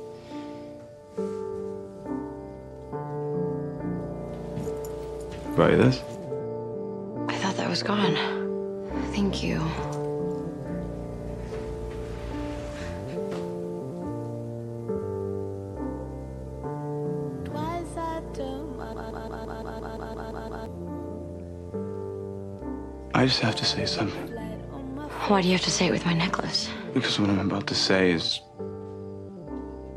Brought you this? I thought that was gone. Thank you. I just have to say something. Why do you have to say it with my necklace? Because what I'm about to say is